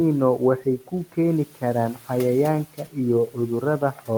Niño waxay u keeni karaan cayayaanka iyo cudurrada